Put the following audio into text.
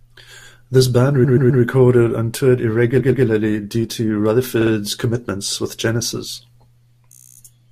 This band recorded and toured irregularly due to Rutherford's commitments with Genesis.